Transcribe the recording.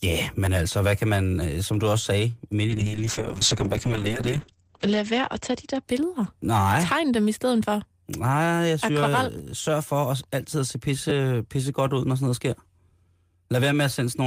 Ja, yeah, men altså, hvad kan man, øh, som du også sagde midt i det hele lige før, så kan, hvad kan man lære det? Lad være at tage de der billeder. Nej. Tegn dem i stedet for. Nej, jeg syr, sørg for at altid at se pisse, pisse godt ud, når sådan noget sker. Lad være med at sende sådan